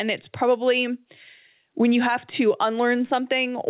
And it's probably when you have to unlearn something